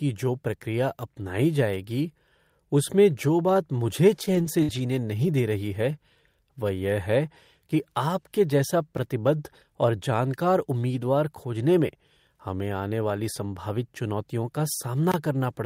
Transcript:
की जो प्रक्रिया अपनाई जाएगी, उसमें जो बात जो मुझे चैन से जीने नहीं दे रही है वह यह है कि आपके जैसा प्रतिबद्ध और जानकार उम्मीदवार खोजने में हमें आने वाली संभावित चुनौतियों का सामना करना पड़